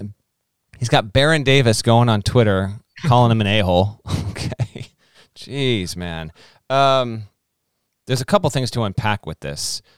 he's got Baron Davis going on Twitter calling him an a hole. okay. Jeez, man. Um, there's a couple things to unpack with this.